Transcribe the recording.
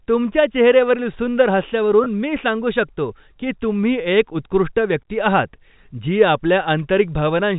तुमच्या चेहऱ्यावरील सुंदर हास्यावरून मी सांगू शकतो की तुम्ही एक उत्कृष्ट व्यक्ती आहात, जी आपल्या आंतरिक भावनांशी